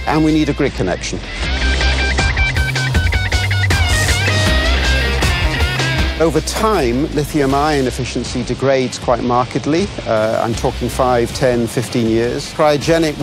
and we need a grid connection. Over time, lithium ion efficiency degrades quite markedly. Uh, I'm talking 5, 10, 15 years. Cryogenic